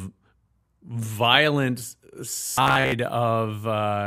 violent side of uh,